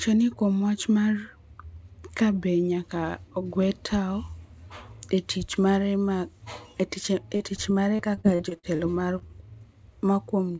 ni kuom wach mar ka be nyaka ogwe tao e tich mare kaka jatelo mar